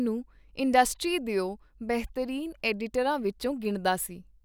ਉਹਨੂੰ ਇੰਡਸਟਰੀ ਦਿਓ ਬੇਹਤਰੀਨ ਐਡੀਟਰਾਂ ਵਿਚੋਂ ਗਿਣਦਾ ਸੀ.